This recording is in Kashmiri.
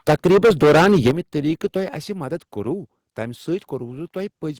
تقریبس دوران ییٚمہِ طریقہٕ تۄہہ اسہِ مدد كورو، تمہِ سٕتۍ كوٚروَس بہٕ تۄہہِ پٔزۍ